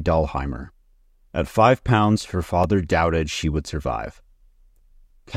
Dahlheimer. At five pounds, her father doubted she would survive.